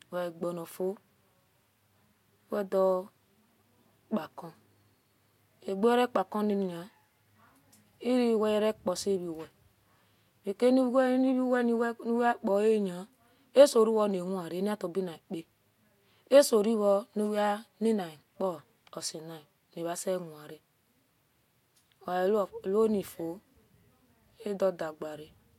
weagonifio wedo kakn abuwere kakn ni treweokasiviwe anveweni uwehioani asoro nawira nihitobiyaka asorevouwehileyao sehinamasewere wewanifo adudagaro